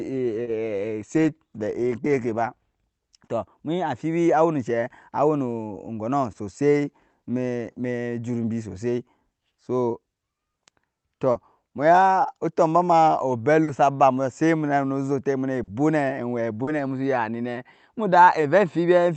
sɛt vɛi egkeke ba tɔo mu enyi amfibi awɛi ni she a wɛi nu gɔnɔɔ sɔsɔɔ mai jur mbi sɔsɔɔ sɔ tɔɔ utumbɔma obello saba sɛt sa myɛi ozotɔɔ muna eboo nɛ ewan eboɔ nɛ muda evɛi amfibi